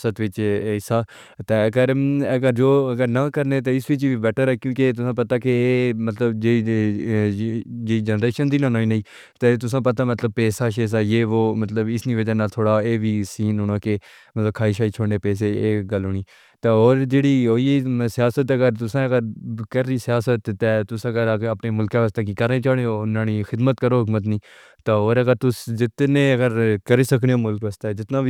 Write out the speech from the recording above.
سیاست وچ ایسا کر اگر جو اگر نہ کرنے تھے اس پہ وی بٹر ہے کیونکہ تمہیں پتہ ہے مطلب ایہ جنریشن دی ہوئی نہیں تھی تاں سا پتہ مطلب پیسہ ایسا ایہ اوہ مطلب اس لیے تھوڑا سی نہ کہ مطلب خواہش ہی نہ ہونی تاں تے جڑی اوہی سیاست ہے اگر دوسرا اگر آپ کر رہی سیاست تے تاں سا کر آگے اپنے ملک دے واسطے دی کارروائی کریں تاں انہوں نے خدمت کرو حکومت نہیں تاں تے اگر تاں جتنے اگر کریں سکنے ملک واسطے جتنا وی